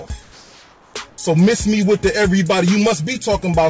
So miss me with the everybody. You must be talking about